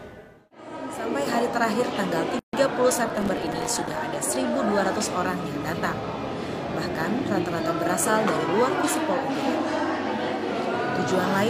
Sampai hari terakhir tanggal 30 September ini sudah ada 1.200 orang yang datang. Bahkan rata-rata berasal dari luar kusipol. Tujuan lain